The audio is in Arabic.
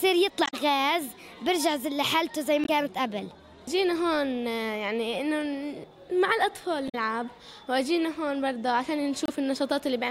يطلع الغاز برجع لحالته زي ما كانت قبل جينا هون يعني انه مع الأطفال نلعب وأجينا هون برضه عشان نشوف النشاطات اللي